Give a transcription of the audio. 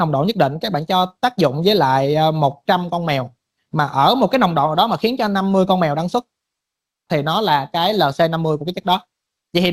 nồng độ nhất định các bạn cho tác dụng với lại 100 ờ, con mèo mà ở một cái nồng độ nào đó mà khiến cho 50 con mèo đăng xuất thì nó là cái LC50 của cái chất đó vậy thì